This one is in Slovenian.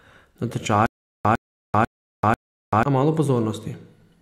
Natečaju a malo pozornosti.